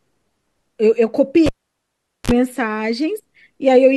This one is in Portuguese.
eu, eu copiei, mensagens, e aí eu ia